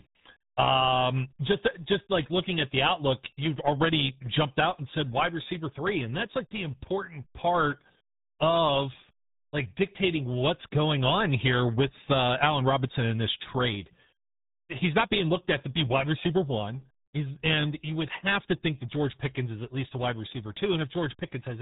um just just like looking at the outlook you've already jumped out and said wide receiver 3 and that's like the important part of like dictating what's going on here with uh, Allen Robinson in this trade. He's not being looked at to be wide receiver one. He's, and you would have to think that George Pickens is at least a wide receiver too. And if George Pickens has